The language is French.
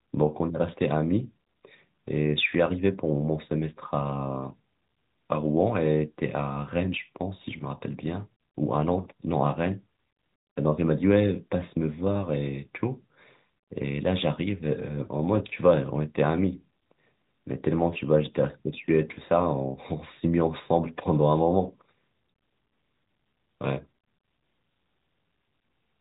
Donc, on est resté amis et je suis arrivé pour mon semestre à, à Rouen et était à Rennes, je pense, si je me rappelle bien. Ou à Nantes. Non, à Rennes. Donc il m'a dit, ouais, passe me voir et tout. Et là, j'arrive euh, en mode, tu vois, on était amis. Mais tellement, tu vois, j'étais respectueux et tout ça, on, on s'est mis ensemble pendant un moment. Ouais,